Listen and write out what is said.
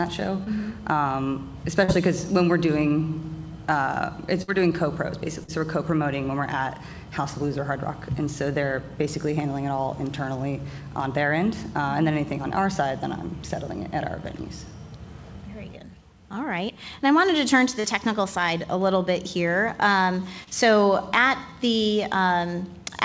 that show, mm-hmm. um, especially because when we're doing, uh, we're doing co-pros basically, so we're co-promoting when we're at House of Blues or Hard Rock, and so they're basically handling it all internally on their end, uh, and then anything on our side, then I'm settling it at our venues. All right. And I wanted to turn to the technical side a little bit here. Um, so at the um,